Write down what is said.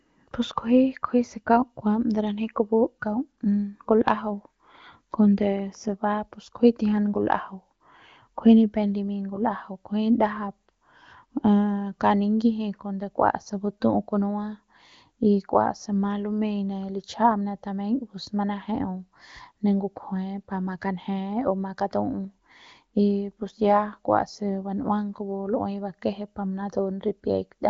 pus kujui kujui se kaung kuam de ranji kupu kuang ngul'ajau kuande se ba pus kunji tijian ngul'ajau kujui ni pe limiñ ngul'ajau kujui ndajap ka nignyiji kua se ba tu'u kunua y kua se mas lumei ne lichjam ne tameiñ pus manaje'eu ne ngukjue pa makanje o makatu'u y pus ya kua se bun'uang kupu lu'ui bakjep pa manatun ripiaikj